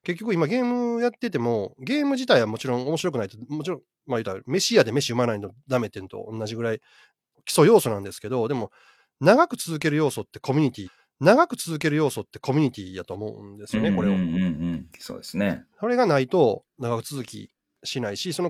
結局今ゲームやってても、ゲーム自体はもちろん面白くないと、もちろん、まあ言うたら、飯屋で飯生まないとダメってんと同じぐらい基礎要素なんですけど、でも、長く続ける要素ってコミュニティやと思うんですよね、これを。うんうんうん、そうですね。それがないと長く続きしないし、その